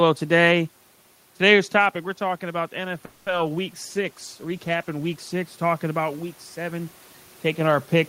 today. Today's topic, we're talking about the NFL week six, recapping week six, talking about week seven, taking our picks